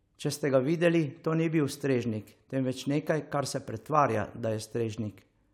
Če ste ga videli, to ni bil strežnik, temveč nekaj, kar se pretvarja, da je strežnik.